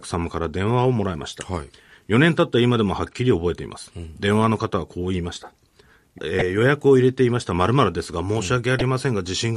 様から電話をもらいました。はい、4年経った今でもはっきり覚えています。うん、電話の方はこう言いました。えー、予約を入れていました〇〇ですが、申し訳ありませんが、地震が